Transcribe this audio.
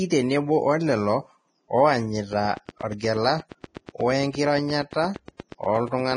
tenebo olelo oanyita orgela woe nkironyata olntung'anak